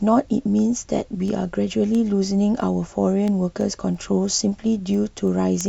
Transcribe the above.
not it means that we are gradually loosening our foreign worker controls simply due to rising